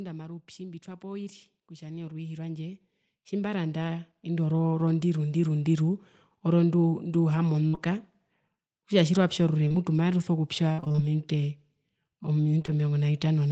amarupi mbitwapo oiri kutja nai orwiihi rwandje tjimbaranda indwi oro ndiru ndiru ndiru oro nduhamonoka okutja tjirwapi orure mutu maruso kupya ozominute ominute omurongo navitano